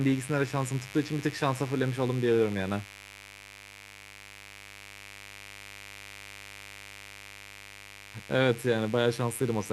bilgisinden de şansım tuttuğu için bir tek şansa fullemiş oldum diyebilirim yani. Evet yani bayağı şanslıydım o